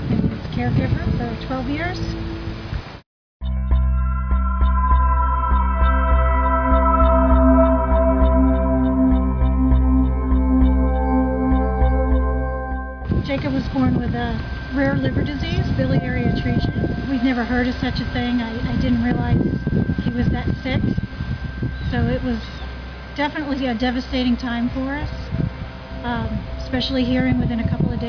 been his caregiver for 12 years. Jacob was born with a rare liver disease, biliary atresia. We'd never heard of such a thing. I, I, didn't realize he was that sick. So it was definitely a devastating time for us, um, especially hearing within a couple of